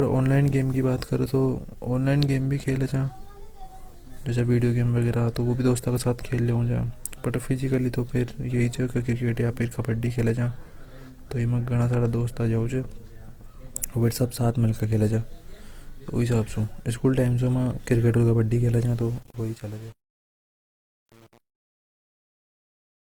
Online game की बात करो तो ऑनलाइन गेम भी खेले जा जैसे वीडियो गेम वगैरा तो वह भी दोस्तों के साथ खेलने मुझे क्रिकेट या फिर कबड्डी खेला जा। तो यह गाना सारा दोस्त आ जाओ स्कूल टाइम कबड्डी खेला जाए तो वही चला जाए